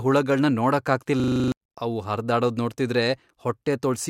ಹುಳಗಳ್ನ ನೋಡಕ್ ಆಗ್ತಿಲ್ಲ, ಅವು ಹರ್ದಾಡೋದ್ ನೋಡ್ತಿದ್ರೆ ಹೊಟ್ಟೆ ತೊಳ್ಸಿ